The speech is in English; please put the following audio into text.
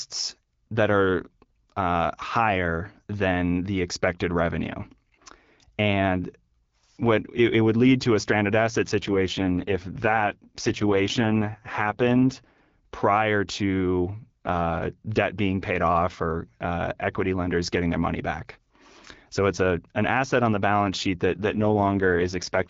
that are uh, higher than the expected revenue. And what it, it, would lead to a stranded asset situation if that situation happened prior to uh, debt being paid off or uh, equity lenders getting their money back. So it's a an asset on the balance sheet that that no longer is expected